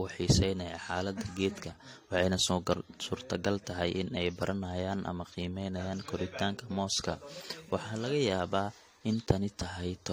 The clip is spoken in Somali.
xiiseynaya xaaladda geedka, waxayna suurtagal tahay in ay baranayaan ama qiimeynayaan koritaanka mooska. Waxaa laga yaabaa in tani tahay